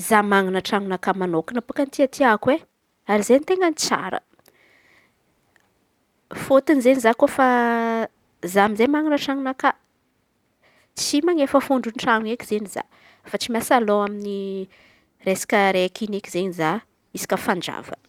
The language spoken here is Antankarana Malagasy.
Za manan̈a tran̈onakà manokana baka tiàtiako e! Ary zey ten̈a tsara fôtony izen̈y za kofa za amy izey manan̈a tran̈onakà tsy manefa fondro tran̈o eky izen̈y za efa tsy miasa lôha amy resaky araiky eky izen̈y za isaka fanjava.